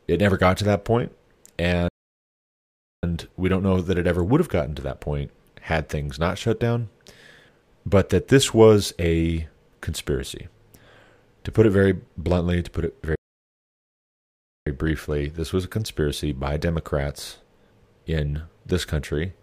it never got to that point, And we don't know that it ever would have gotten to that point had things not shut down, but that this was a conspiracy. To put it very bluntly, to put it very briefly, this was a conspiracy by Democrats in this country